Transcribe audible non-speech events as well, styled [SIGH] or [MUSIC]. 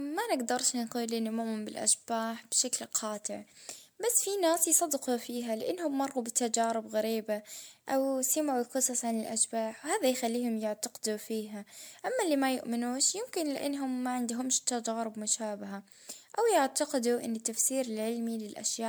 ما نؤمنش بالأشباح، اه نحب نفكر اه بشكل منطقي، اه أما اللي يؤمنوا بها [HESITATION] يمكن عندهم تجارب غريبة صارت لهم ولا تأثروا